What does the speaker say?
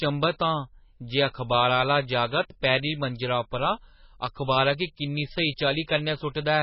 चंभत आं जे अखबारा आह्‌ला जागत पैह्‌ली मंजला उप्पर अखबारा गी किन्नी स्हेई चाल्ली कन्नै सु'टदा